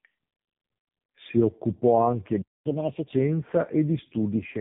Si occupò anche di beneficenza e di studi